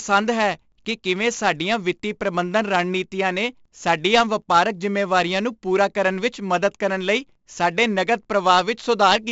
ਪਸੰਦ ਹੈ ਕਿ ਕਿਵੇਂ ਸਾਡੀਆਂ ਵਿੱਤੀ ਪ੍ਰਬੰਧਨ ਰਣਨੀਤੀਆਂ ਨੇ ਸਾਡੀਆਂ ਵਪਾਰਕ ਜ਼ਿੰਮੇਵਾਰੀਆਂ ਨੂੰ ਪੂਰਾ ਕਰਨ ਵਿੱਚ ਮਦਦ ਕਰਨ ਲਈ ਸਾਡੇ ਨਕਦ ਪ੍ਰਵਾਹ ਵਿੱਚ ਸੁਧਾਰ